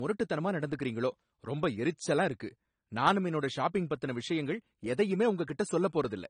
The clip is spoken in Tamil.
முரட்டுத்தனமா நடந்துக்கிறீங்களோ! ரொம்ப எரிச்சலா இருக்கு, நானும் என்னோட ஷாப்பிங் பத்தின விஷயங்கள் எதையுமே உங்ககிட்ட சொல்ல போறது இல்ல.